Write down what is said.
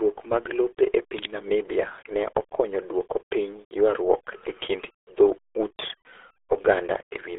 mag lope e piny Namibia ne okonyo duoko piny ywarruok e kind dho ut oganda ewi